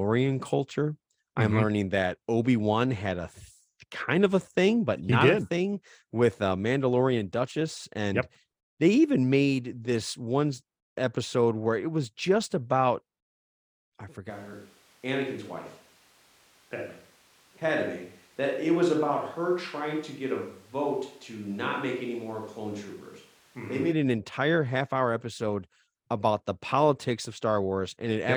culture. I'm mm-hmm. learning that Obi Wan had a kind of a thing, but not a thing with uh, Mandalorian Duchess. And yep. they even made this one episode where it was just about, I forgot her, Anakin's wife, Padme. Padme, that it was about her trying to get a vote to not make any more clone troopers. Mm-hmm. They made an entire half hour episode about the politics of Star Wars, and it yep.